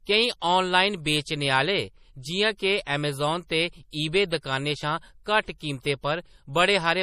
केईं ऑनलाइन बेचने आह्‌‌ले, जिʼयां जे अमेज़ान ते ईबेऽ, दुकानें शा घट्ट कीमतें पर बड़े हारे